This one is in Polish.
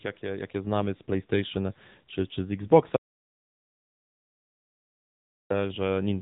jakie, jakie znamy z PlayStation czy, czy z Xboxa, myślę, że